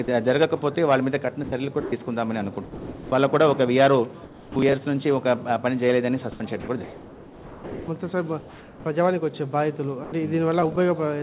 జరగకపోతే వాళ్ళ మీద కఠిన చర్యలు కూడా తీసుకుందామని అనుకుంటున్నాం ఇవాళ కూడా ఒక విఆర్ఓ టూ ఇయర్స్ నుంచి ఒక పని చేయలేదని సస్పెండ్ చేయడం కూడా జరిగింది అంటే ఇది సార్ ప్రజావానికి వచ్చే బాధితులు అంటే దీనివల్ల ఉపయోగ